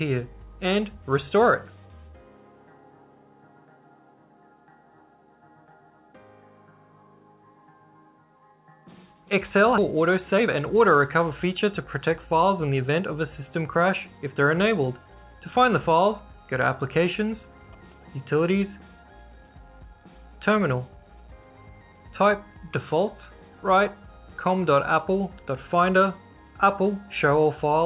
here, and restore it. Excel autosave and auto-recover feature to protect files in the event of a system crash if they're enabled. To find the files, go to Applications, Utilities, Terminal. Type defaults, write, com.apple.finder Apple show all files